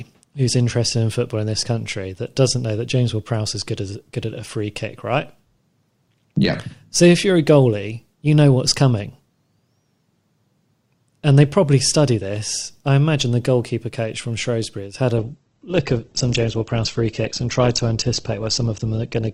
who's interested in football in this country that doesn't know that James Ward Prowse is good as good at a free kick, right? Yeah. So if you're a goalie, you know what's coming. And they probably study this. I imagine the goalkeeper coach from Shrewsbury has had a look at some James Ward Prowse free kicks and tried to anticipate where some of them are going to